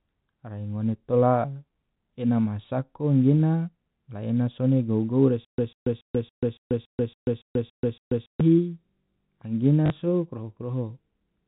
rai ngone tola ena masako nggena la ena sone gou-gou rasi, ahi anggena so kroho kroho,